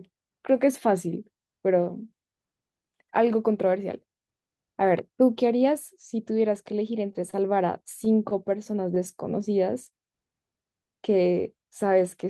creo que es fácil, pero algo controversial. A ver, ¿tú qué harías si tuvieras que elegir entre salvar a cinco personas desconocidas que sabes que